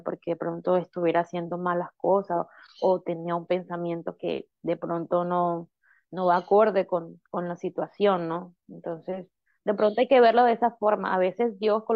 porque de pronto estuviera haciendo malas cosas o, tenía un pensamiento que de pronto no, no va acorde con, con la situación, ¿no? Entonces, de pronto hay que verlo de esa forma. A veces Dios